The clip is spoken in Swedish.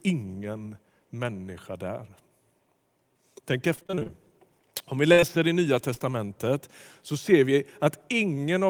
ingen människa där. Tänk efter nu. Om vi läser i Nya testamentet så ser vi att ingen av